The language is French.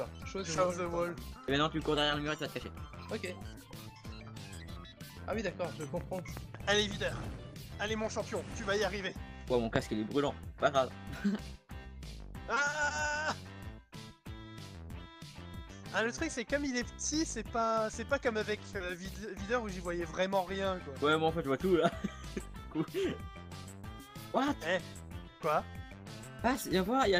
Chose the wall. Et maintenant, tu cours derrière le mur et tu vas te cacher. Ok. Ah oui, d'accord, je comprends. Allez, videur. Allez, mon champion, tu vas y arriver. Ouais, mon casque, il est brûlant. Pas grave. ah, ah le truc c'est comme il est petit, c'est pas c'est pas comme avec euh, où j'y voyais vraiment rien quoi. Ouais moi en fait je vois tout là. What eh, Quoi Ah, viens voir, il